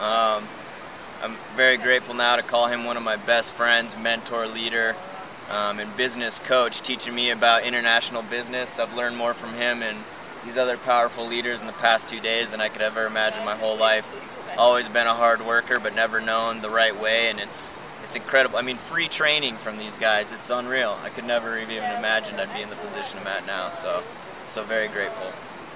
Um, I'm very grateful now to call him one of my best friends, mentor, leader, um, and business coach, teaching me about international business. I've learned more from him and these other powerful leaders in the past two days than I could ever imagine my whole life. Always been a hard worker, but never known the right way, and it's it's incredible. I mean, free training from these guys, it's unreal. I could never even imagine I'd be in the position I'm at now, so so very grateful.